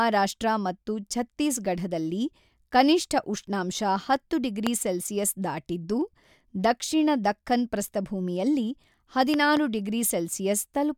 ಮಹಾರಾಷ್ಟ್ರ ಮತ್ತು ಛತ್ತೀಸ್‌ಗಢದಲ್ಲಿ ಕನಿಷ್ಠ ಉಷ್ಣಾಂಶ ಹತ್ತು ಡಿಗ್ರಿ ಸೆಲ್ಸಿಯಸ್ ದಾಟಿದ್ದು, ದಕ್ಷಿಣ ದಖ್ಖನ್‌ ಪ್ರಸ್ಥಭೂಮಿಯಲ್ಲಿ ಹದಿನಾರು ಡಿಗ್ರಿ ಸೆಲ್ಸಿಯಸ್